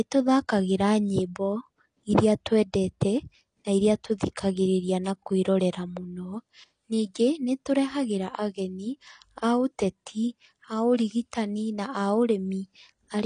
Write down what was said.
ĩtũthkagĩra nyĩmbo iria twendete na iria twĩthikagĩrĩria na kwĩrorera mũno. Ningĩ nĩ ĩtũrehagĩra ageni a ũteti, a ũrigĩtani na a ũrĩmi arĩa